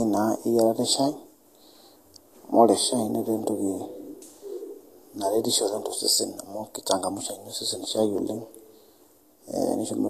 naa eyarata eshai amu ore eshaii netaa entoki naretisho too sesen amu keichangamsha osese eshai oleng, nishomo